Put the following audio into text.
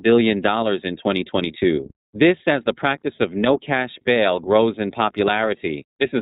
billion in 2022. This as the practice of no cash bail grows in popularity. This is